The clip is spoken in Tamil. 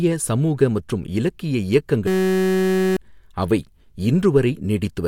சமூக மற்றும் இலக்கிய இயக்கங்களைத் அவை இன்றுவரை